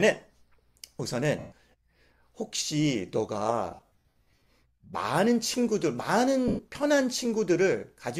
우선은 혹시 너가 많은 친구들, 많은 편한 친구들을 가질